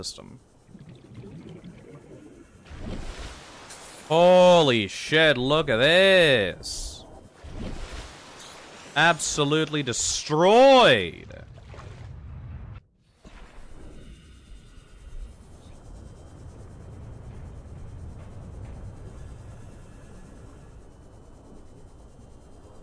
ecosystem. Holy shit, look at this! Absolutely destroyed.